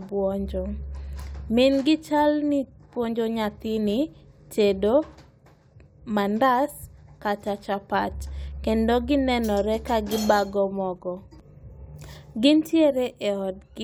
kabuonjo, min gi chalni puonjo nyathini tedo mandas kata chapat, kendo ginenore kagibago mogo, gin tiere e odgi